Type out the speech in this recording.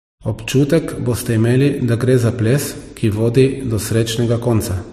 Občutek boste imeli, da gre za ples, ki vodi do srečnega konca.